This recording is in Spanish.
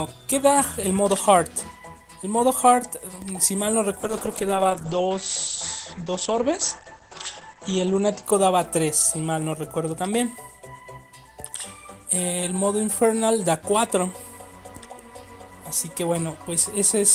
¿qué da el modo Heart El modo Heart mm, si mal no recuerdo, creo que daba dos, orbes. Y el lunático daba tres, si mal no recuerdo también. El modo infernal da cuatro. Así que bueno, pues esa es,